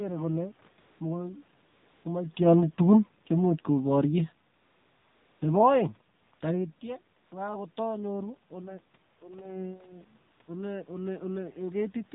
kole mokoi komaityan tukun chemuch koparye, nepo aeng' taritye kokatonyoru ole ole- ole- ole- ole ketiit